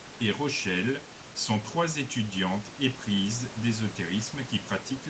et Rochelle sont trois étudiantes éprises d'ésotérisme qui pratiquent